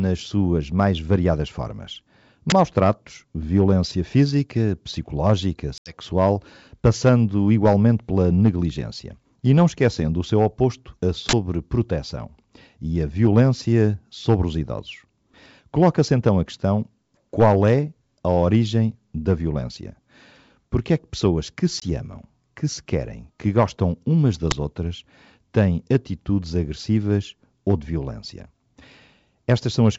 nas suas mais variadas formas. Maus tratos, violência física, psicológica, sexual, passando igualmente pela negligência. E não esquecendo o seu oposto, a sobreproteção e a violência sobre os idosos. Coloca-se então a questão: qual é a origem da violência? Porque é que pessoas que se amam, que se querem, que gostam umas das outras, têm atitudes agressivas ou de violência? Estas são as